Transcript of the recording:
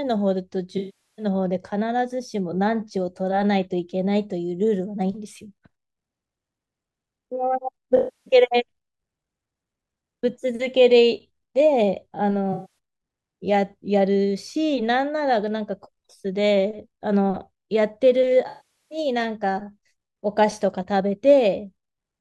の方だと10の方で必ずしもランチを取らないといけないというルールはないんですよ。ぶけで、ぶっ続けで、で、あの、や、やるし、なんならなんかコースで、あの、やってるになんかお菓子とか食べて